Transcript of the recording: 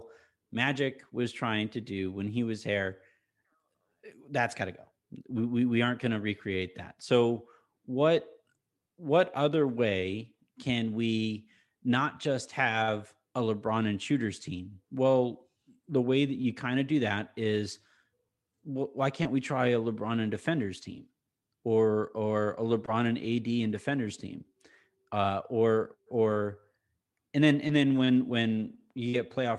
Magic was trying to do when he was here, that's got to go. We, we, we aren't going to recreate that. So what what other way can we not just have a LeBron and shooters team? Well, the way that you kind of do that is why can't we try a LeBron and defenders team, or or a LeBron and AD and defenders team, uh, or or, and then and then when when you get playoff